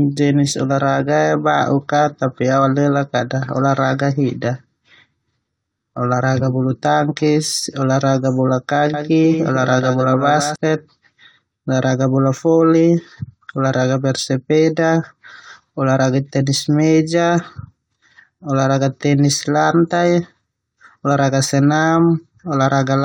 Jenis olahraga ia bau'uk a tehu au alelak kada hida, olahraga bulu tangkis, olahraga bola kaki, olahraga bola basket, olahraga bola voli, olahraga bersepedea, olahraga tenis meja, olahraga tenis lantai, olahraga senam, olahraga